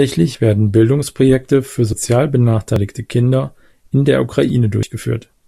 Hauptsächlich werden Bildungsprojekte für sozial benachteiligte Kinder in der Ukraine durchführt.